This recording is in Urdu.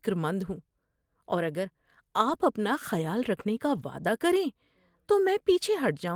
مند ہوں اور اگر آپ اپنا خیال رکھنے کا وعدہ کریں تو میں پیچھے ہٹ جاؤں